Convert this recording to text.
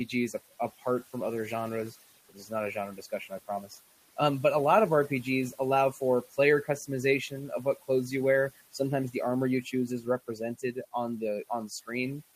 RPGs ap- apart from other genres. But this is not a genre discussion, I promise. Um, but a lot of RPGs allow for player customization of what clothes you wear. Sometimes the armor you choose is represented on the on the screen.